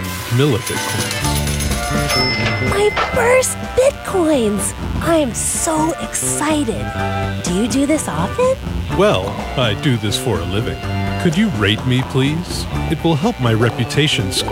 millibitcoins. My first Bitcoins! I'm so excited. Do you do this often? Well, I do this for a living. Could you rate me, please? It will help my reputation score